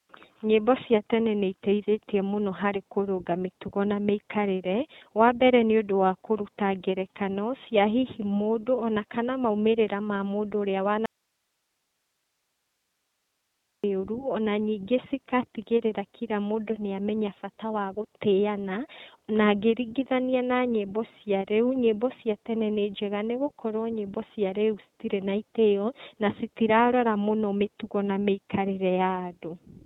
Nyĩmbo cia tene nĩ iteithĩtie mũno harĩ kũrũnga mĩtugo na mĩikarĩre, wa mbere nĩũndũ wa kuruta ngerekano cia hihi mũndũ ona kana maumĩrĩra ma mũndũ ũrĩa wanakorwo mĩũru, ona ningĩ cigatigĩrĩra kĩra mũndũ nĩamenya bata wa gũtĩana, na ngĩringithana na nyimbo cia rĩũ, nyĩmbo cia tene nĩ njega, nĩgũkorwo nyĩmbo cia rĩũ citirĩ na itĩo, na citirarora mũno mĩtugo na mĩikarĩre ya andũ.